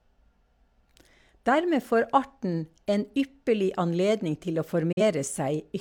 Dermed får arten en ypperlig anledning til å formere seg